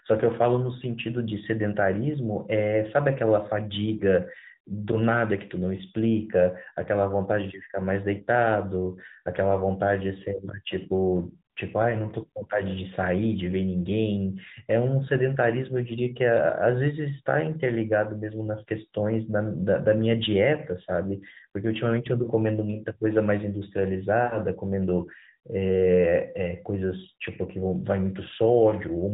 Só que eu falo no sentido de sedentarismo, é, sabe aquela fadiga do nada que tu não explica, aquela vontade de ficar mais deitado Aquela vontade, sei lá, tipo, tipo, ai, não tô com vontade de sair, de ver ninguém. É um sedentarismo, eu diria que a- às vezes está interligado mesmo nas questões da, da, da minha dieta, sabe? Porque ultimamente eu ando comendo muita coisa mais industrializada, comendo é, é, coisas tipo que vão- vai muito sódio ou